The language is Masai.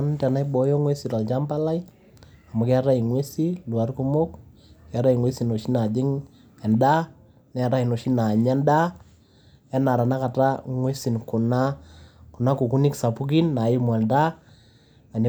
tenaibooyo ing'uesin tolchamba lai, amu keetai eng'uesin iluat kumok, keetai ing'uesin inoshi naajing' endaa neatai inoshi naanya endaa . Enaa ing'uesin kuna kukunik sapukin naaimu oltaa